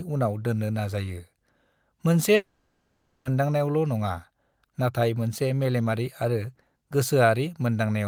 उनाव दोन्नो नाजायो, मोनसे मोनदांनायावल' नङा, नाथाय मोनसे मेलेमारि आरो गोसोआरि मोनदांनायावबो।